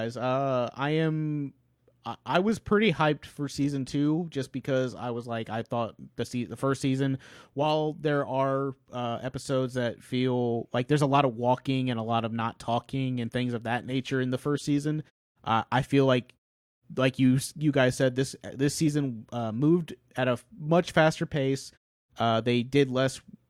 Uh, I am I, was pretty hyped for season two just because I was like I thought the se- the first season, while there are uh, episodes that feel like there's a lot of walking and a lot of not talking and things of that nature in the first season, uh, I feel like like you you guys said this this season uh, moved at a much faster pace. Uh, they did less